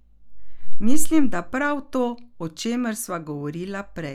Mislim, da prav to, o čemer sva govorila prej.